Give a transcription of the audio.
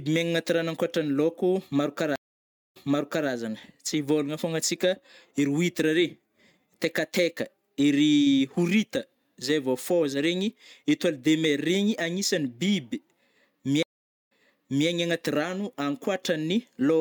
miaigny agnaty rano ankôtrany laoko maro karazany, tsy hivôlagna fogna antsika ery huitre regny, tekateka, ery horita zay vô fôza regny, étoile de mer regny agnisany biby miaigny agnaty rano ankoatran'ny laoko.